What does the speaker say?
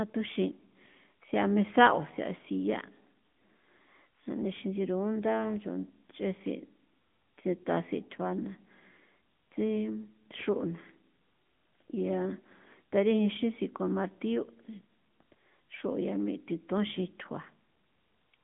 thuxin' sea mesa o sea silla na xiru gunda ncho ch'e si' tse ta sithua na thi xro na ya tharenxin xikon martillo xro 'ia mi thi thoxin thjua.